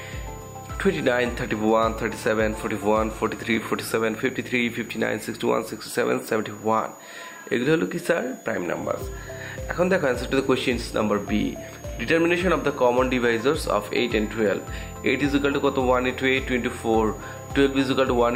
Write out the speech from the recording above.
Twenty nine thirty one thirty seven forty one forty three forty seven fifty three fifty nine sixty one sixty seven seventy one এগুলো হলো কি sir prime numbers এখন দেখো answer to the questions number B Determination of the common divisors of 8 and 12. 8 is equal to কত 1 into 8, 24. 12 is equal to 1